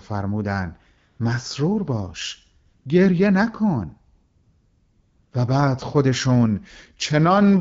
فرمودن مسرور باش گریه نکن و بعد خودشون چنان